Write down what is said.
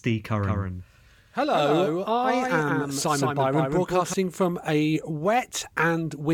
Steve Curran. Hello, I am Simon Byron, broadcasting from a wet and